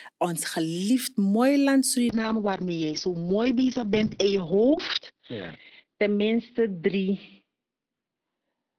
ons geliefd mooi land Suriname, waarmee jij zo mooi bezig bent mhm. in je hoofd, tenminste drie